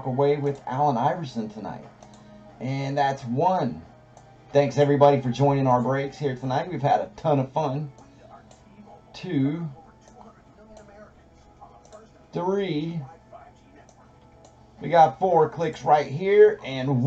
away with Allen Iverson tonight. And that's one. Thanks, everybody, for joining our breaks here tonight. We've had a ton of fun. Two three. We got four clicks right here, and